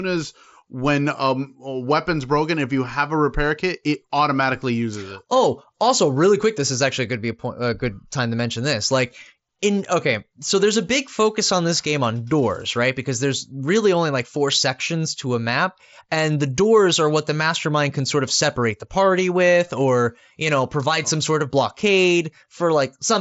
as when um weapons broken if you have a repair kit it automatically uses it oh also really quick this is actually going to be a point a good time to mention this like in okay so there's a big focus on this game on doors right because there's really only like four sections to a map and the doors are what the mastermind can sort of separate the party with or you know provide some sort of blockade for like